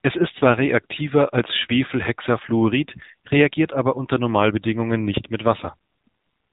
Es ist zwar reaktiver als Schwefelhexafluorid, reagiert aber unter Normalbedingungen nicht mit Wasser.